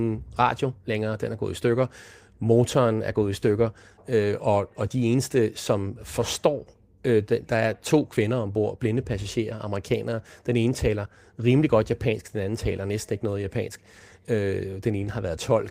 ingen radio længere, den er gået i stykker, motoren er gået i stykker, øh, og, og de eneste, som forstår Øh, der er to kvinder ombord, blinde passagerer, amerikanere. Den ene taler rimelig godt japansk, den anden taler næsten ikke noget japansk. Øh, den ene har været tolk,